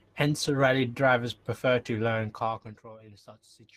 Hence, rally drivers prefer to learn car control in such